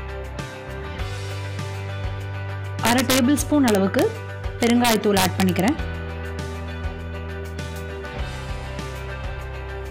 அரை table spoon அளவுக்கு பெருங்காயத்தூள் ஆட் பண்ணிக்கிறேன்